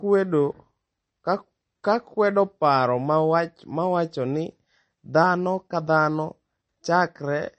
ka kwedo paro ma wacho ni dhano ka dhano chakre